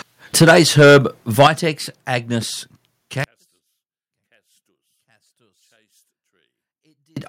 Today's herb, Vitex agnus cactus. Castus. Castus. Castus. Chaste tree. It did.